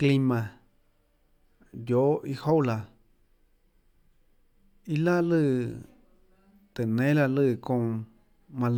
clima guiohà iâ jouà laã iâ laà lùã tùhå nénâ laã lùã çounã manã